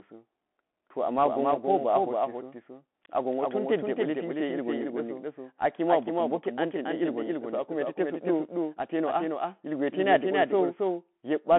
to amma gonwo ko bi a hottiso a gonwo tuntes deba̱lli tayise ilgon nikɗaso. Kimau abi ka̱ bokit an tetɗe ilgon nikɗe so akume ata̱ tesutwu ata̱ yeniwu a ilgwai ta yeni a ɗeba̱lso